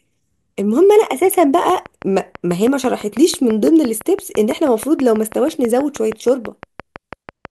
المهم أنا أساسا بقى ما, ما هي ما شرحتليش من ضمن الستبس إن إحنا المفروض لو ما استواش نزود شوية شوربة